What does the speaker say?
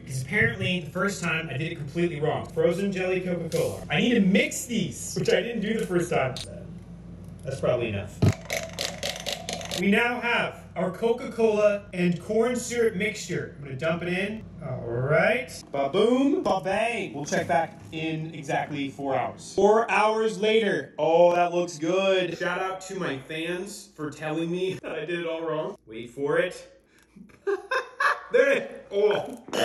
because apparently the first time I did it completely wrong. Frozen jelly Coca-Cola. I need to mix these, which I didn't do the first time. That's probably enough. We now have our Coca-Cola and corn syrup mixture. I'm gonna dump it in. All right. Ba-boom, ba-bang. We'll check back in exactly four hours. Four hours later. Oh, that looks good. Shout out to my fans for telling me that I did it all wrong. Wait for it. There it is. Oh,